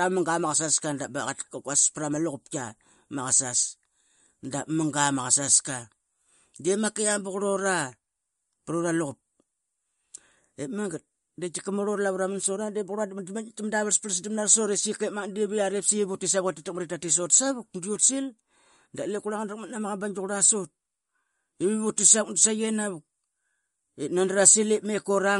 ama munga ma kasasqa dop pra ma luqupqiq ma Kasap dap ma munga ma kasasqa. Dep maka ia ba qurlura prura luqup, ep magat di tkiqa murl ura lavu raman sura di qurlura ma da vrlas prlas dam nara sut e seka dip iviari tataq mat i tatit sut savuk di ut sil dap lep qurla ngna raqmat na qabaing tauqurla sut ivivu tit savuk da saiyi navuk. Ip nani ra sil ip meqorang